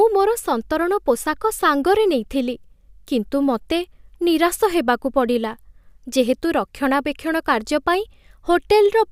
ମୋର ସନ୍ତରଣ ପୋଷାକ ସାଙ୍ଗରେ ନେଇଥିଲି, କିନ୍ତୁ ମୋତେ ନିରାଶ ହେବାକୁ ପଡ଼ିଲା, ଯେହେତୁ ରକ୍ଷଣାବେକ୍ଷଣ କାର୍ଯ୍ୟ ପାଇଁ ହୋଟେଲ୍‌ର